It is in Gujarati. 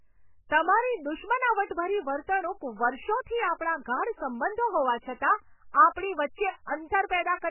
તમારી દુશ્મનાવટભરી વર્તણૂક વર્ષોથી આપણા ગાઢ સંબંધો હોવા છતાં, આપણી વચ્ચે અંતર પેદા